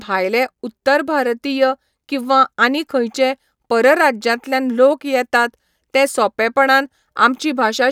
भायले उत्तर भारतीय किंवां आनी खंयचे परराज्यांतल्यान लोक येतात ते सोपेंपणान आमची भाशा